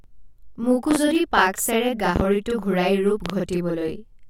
মোকো যদি পাকচেৰেক গাহৰিটো ঘূৰাই ৰূপ ঘটিবলৈ